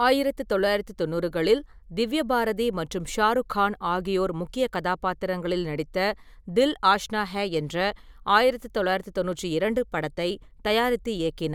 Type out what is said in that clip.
ஆயிரத்து தொள்ளாயிரத்து தொண்ணூறுகளில், திவ்யா பாரதி மற்றும் ஷாருக்கான் ஆகியோர் முக்கிய கதாபாத்திரங்களில் நடித்த தில் ஆஷ்னா ஹே என்ற ஆயிரத்தி தொள்ளாயிரத்தி தொண்ணூற்றி இரண்டு படத்தை தயாரித்து இயக்கினார்.